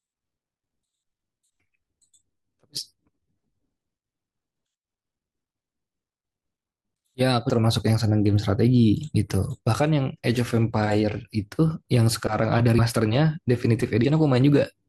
Terus, Ya, aku termasuk yang senang game strategi gitu. Bahkan yang Age of Empire itu, yang sekarang ada remasternya, Definitive Edition aku main juga.